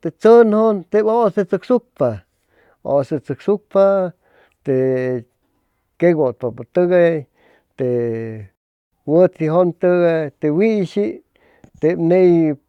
te tzʉnjʉn tep ʉʉse tzʉcsucpa ʉʉse tzʉcsucpa te queqwʉtpapʉtʉgay te wʉti jʉn tʉgay te wiishi tep ney